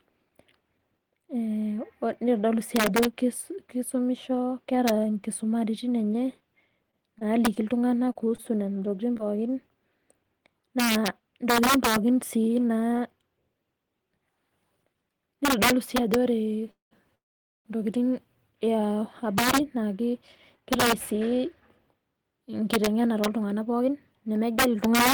nitodolu si ajo kisumisho keeta nkisumaritin enye, naliki iltung'anak kuhusu nena tokiting pookin, naa intokiting pookin si naa, nitodolu si ajo ore intokiting ya habari, na kitayu si nkiteng'ena toltung'anak pookin, nemegel iltung'anak.